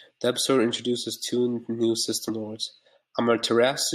The episode introduces two new System Lords, Amaterasu